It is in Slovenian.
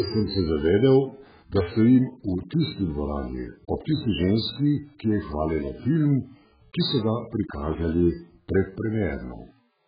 sem se zavedel, da stojim v tisti dvorani, ob tisti ženski, ki je hvalila film, ki so ga prikazali predpremierno.